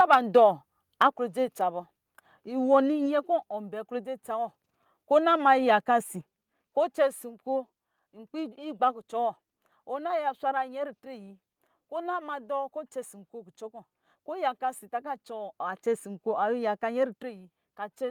nzaban dɔɔ aglodzi atsa bɔ wɔ ninyɛ kɔ ɔbɛn agklodz atsa wɔ kɔ na yaka si kɔ cɛ si nko npi igba kucɔl wɔ na swara nyɛ ritre yikɔ na madɔ kɔ cɛnsi nko kucɔ kɔ kɔ ɔ yaka nyɛ ritre yi ka